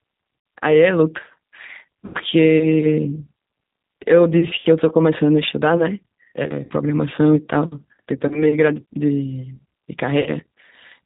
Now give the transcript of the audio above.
Aí é luta. Porque eu disse que eu tô começando a estudar, né? É, programação e tal. Tentando migrar de, de, de carreira.